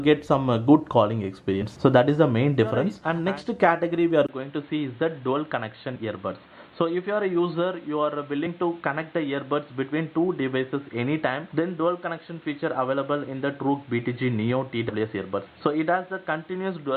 get some uh, good calling experience so that is the main difference and next category we are going to see is the dual connection earbuds so if you are a user you are willing to connect the earbuds between two devices anytime then dual connection feature feature available in the Truke BTG Neo TWS earbuds. So it has the continuous dual